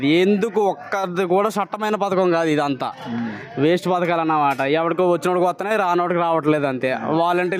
ఎందుకు ఒక్కది కూడా చట్టమైన పథకం కాదు ఇదంతా వేస్ట్ పథకాలు అన్నమాట ఎవరికో వచ్చినోడికి వస్తున్నాయి రానోడికి రావట్లేదు అంతే వాలంటీర్లు